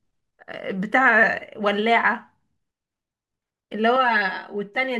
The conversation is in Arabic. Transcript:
آه، بتاع ولاعة اللي هو والتانية دي اللي بخشب